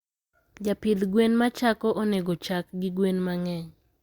Japidh gwen machako oonego ochak gi gwen mangeny.